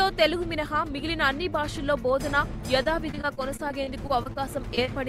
తెలుగు మినహా మిగిలిన అన్ని భాషల్లో బోధన యథావిధిగా కొనసాగేందుకు అవకాశం